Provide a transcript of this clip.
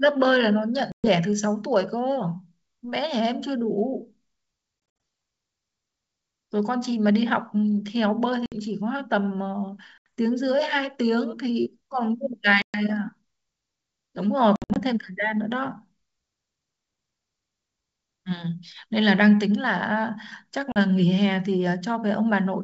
lớp bơi là nó nhận trẻ từ 6 tuổi cơ bé nhà em chưa đủ rồi con chị mà đi học theo bơi thì cũng chỉ có tầm ờ, tiếng rưỡi hai tiếng thì còn một ngày à. đúng rồi còn mất thêm thời gian nữa đó Ừ. Nên là đang tính là chắc là nghỉ hè thì ờ, cho về ông bà nội